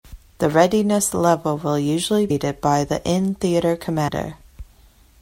The readiness level will usually dictated by the in-theatre commander.